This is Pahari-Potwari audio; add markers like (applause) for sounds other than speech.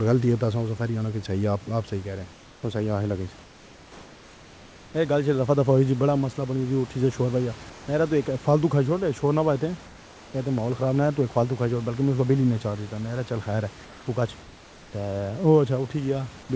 غلطی ہووے سہی، آپ صحیح کہہ رہے او۔ (hesitation) صحیح لگے۔ گلی دفہ ہو جی، وڈا مسئلہ بݨی جی۔ اُٹھی توں شور میرا تاں اک فالتو چھوڑ۔ شور وچ تے ماحول خراب ہے۔ توں خالی تھک-تھکا بل نہیں چارج تھا۔ میرا چَل خیر تو کر تاں اُٹھی گیا۔ بل